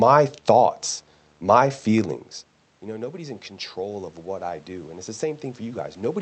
my thoughts, my feelings. You know, nobody's in control of what I do. And it's the same thing for you guys. Nobody